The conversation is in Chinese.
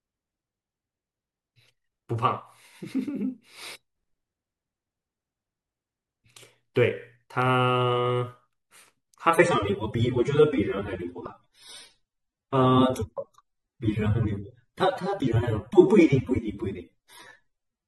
不胖。对，它，它非常灵活，比我觉得比人还灵活吧。呃，怎么说比人还灵活？它它比人还灵活不不一定，不一定，不一定。